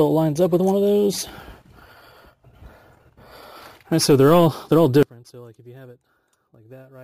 it lines up with one of those. And so they're all they're all different. So like if you have it like that, right,